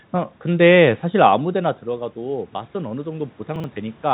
어, 근데 사실 아무 데나 들어가도 맛은 어느 정도 보장은 되니까,